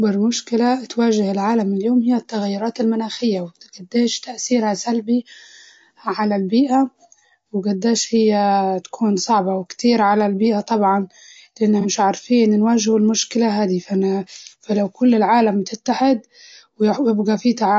مشكلى تواجه العالم اليوم هي التغيرات المناخية وقديش تأثيرها سلبي على البيئة وقديش هي تكون صعبة وكتير على البيئة طبعاً، لأنا مش عارفين نواجهوا المشكلة هادي فأنا قلو كل العالم تتحد وي- ويبقى فيه